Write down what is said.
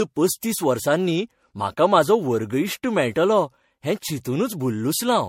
पसतीस वर्सांनी म्हाका म्हाजो वर्ग इश्ट मेळटलो हें चिंतूनच भुल्लुसलां हांव.